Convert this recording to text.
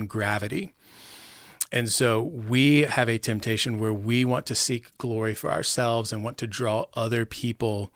gravity. And so we have a temptation where we want to seek glory for ourselves and want to draw other people